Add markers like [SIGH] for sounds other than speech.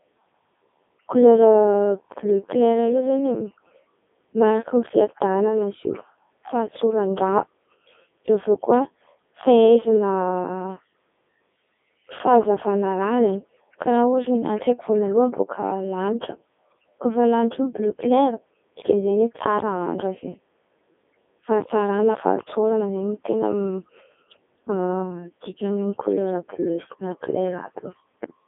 Kolera bliô klaira io zen̈y mariky ny fiadan̈ana izy io, fatsoran-draha, de avy eo koa fahaizan̈a [HESITATION] fahazavan̈a raha zen̈y, kara ôhatra atsaiko vônaloan̈y bôka lanitra, kô fa lanitra io bliô klaira dikan'izeny oe tsara andra karàha zen̈y, fahatsaran̈a, fahatsoran̈a zen̈y ten̈a [HESITATION] dikan̈'io kolera bliô klaira àby io.